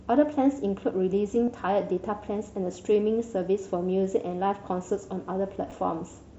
other plans include releasing tiered data plans and a streaming service for music and live concerts on other platforms